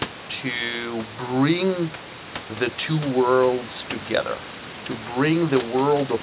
to bring the two worlds together, to bring the world of